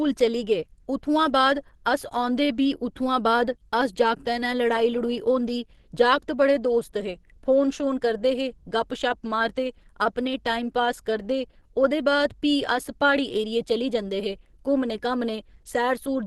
चली गे उत्थुआं बाद अस औंदे बी उत्थुआं बाद अस जागतें नै लड़ाई लड़ूई होंदी जागत बड़े दोस्त हे फोन शोन करदे हे गपशप मारदे अपने टाईम पास करदे ओह्दे बाद भी अस प्हाड़ी एरिये चली जंदे हे घुम्मने घाम्मने सैर सूर